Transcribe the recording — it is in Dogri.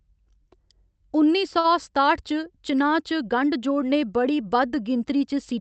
उन्नी सौ सताठ दे चनांऽ च गंढ जोड़ ने बड़ी बद्ध गिनतरी च